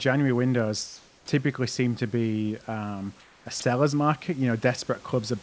January windows typically seem to be um, a seller's market. You know, desperate clubs are